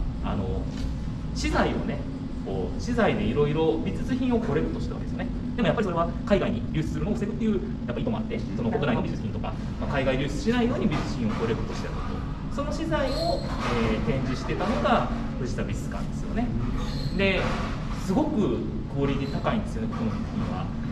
あの資材をねこう資材でいろいろ美術品をコレクトしてたわけですよねでもやっぱりそれは海外に流出するのを防ぐっていうやっぱ意図もあってその国内の美術品とか、まあ、海外流出しないように美術品をコレクトしてたとその資材を、えー、展示してたのが藤田美術館ですよねですごくクオリティ高いんですよねこの作品は